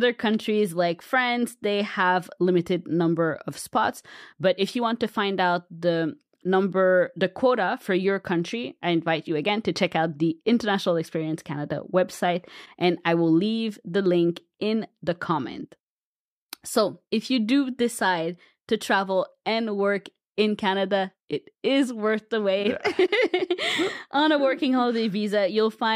other countries like France, they have limited number of spots. But if you want to find out the number the quota for your country, I invite you again to check out the International Experience Canada website and I will leave the link in the comment. So, if you do decide to travel and work in Canada, it is worth the wait. Yeah. on a working holiday visa, you'll find